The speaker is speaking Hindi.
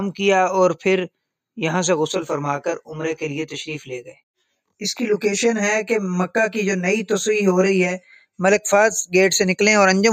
किया और फिर यहाँ से गसल फरमा कर उम्र के लिए तशरीफ़ ले गए इसकी लोकेशन है कि मक्का की जो नई तोसी हो रही है मलकफाज फाज गेट से निकलें और अंजम